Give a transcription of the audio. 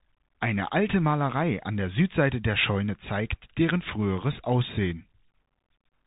Eine alte Malerei an der Südseite der Scheune zeigt deren früheres Aussehen.